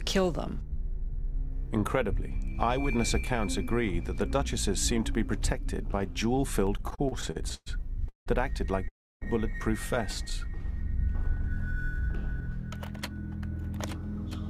kill them. Incredibly, eyewitness accounts agree that the duchesses seemed to be protected by jewel-filled corsets that acted like bulletproof vests.